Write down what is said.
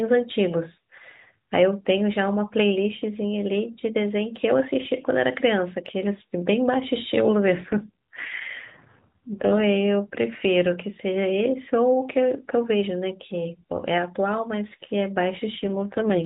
antigos. Aí eu tenho já uma playlistzinha ali de desenho que eu assisti quando era criança, que eles bem baixo estilo mesmo. Então eu prefiro que seja esse ou o que, que eu vejo, né? Que é atual, mas que é baixo estímulo também.